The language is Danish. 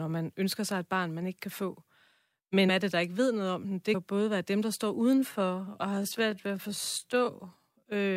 når man ønsker sig et barn, man ikke kan få. Men er det, der ikke ved noget om den? Det jo både være dem, der står udenfor og har svært ved at forstå,